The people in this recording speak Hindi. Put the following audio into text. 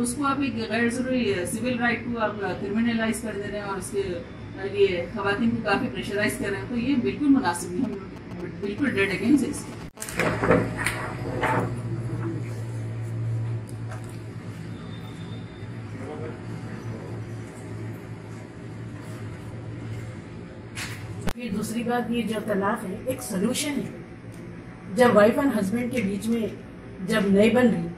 उसको आप एक गैर ज़रूरी सिविल राइट को आप क्रिमिनलाइज कर दे रहे हैं और उसके लिए खातन को काफ़ी प्रेशराइज कर रहे हैं तो ये बिल्कुल मुनासिब नहीं हम बिल्कुल डेड अगेंस्ट है इसके फिर दूसरी बात ये जो तलाक है एक सोल्यूशन है जब वाइफ एंड हस्बैंड के बीच में जब नहीं बन रही